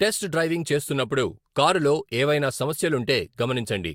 Test driving చేస్తున్నప్పుడు, కారులో ఏవైనా సమస్యలుంటే గమనించండి.